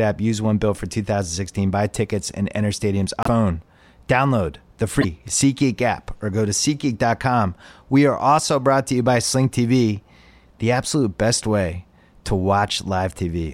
app, use one bill for 2016, buy tickets, and enter stadiums on phone. Download the free SeatGeek app or go to SeatGeek.com. We are also brought to you by Sling TV, the absolute best way to watch live TV